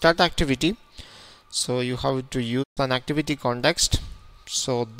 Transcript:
start activity so you have to use an activity context so